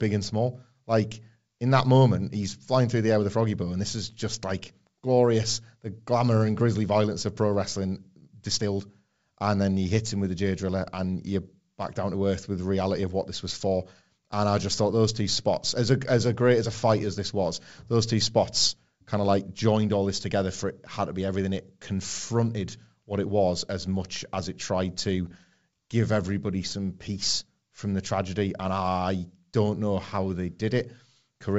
big and small. Like in that moment, he's flying through the air with a froggy bow, and this is just like glorious, the glamour and grisly violence of pro wrestling distilled. And then you hit him with a Jay driller and you're back down to earth with the reality of what this was for. And I just thought those two spots, as a, as a great as a fight as this was, those two spots kind of like joined all this together for it had to be everything. It confronted what it was as much as it tried to give everybody some peace from the tragedy. And I don't know how they did it